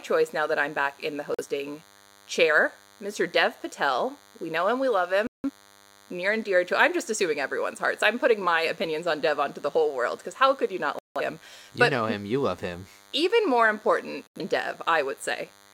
choice now that I'm back in the hosting chair, Mr. Dev Patel. We know him, we love him near and dear to I'm just assuming everyone's hearts. I'm putting my opinions on Dev onto the whole world because how could you not him? You but know him, you love him. Even more important than Dev, I would say,